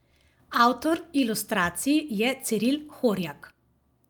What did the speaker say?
Avtor ilustracij je Ciril Horjak.